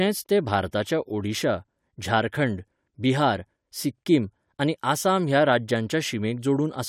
तशेंच तें भारताच्या ओडिशा, झारखंड, बिहार, सिक्किम, आनी आसाम ह्या राज्यांच्या शिमेक जोडून आसा.